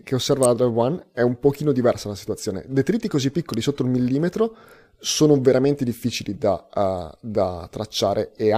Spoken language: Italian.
che osserva Drive One è un pochino diversa la situazione. Detriti così piccoli sotto il millimetro sono veramente difficili da, uh, da tracciare e